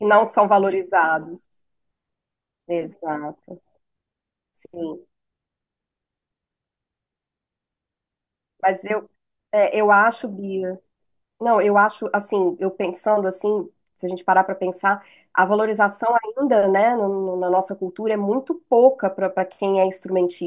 E não são valorizados. Exato. Sim. Mas eu, é, eu acho, Bia. Não, eu acho, assim, eu pensando assim, se a gente parar para pensar, a valorização ainda, né, no- no- na nossa cultura é muito pouca para quem é instrumentista,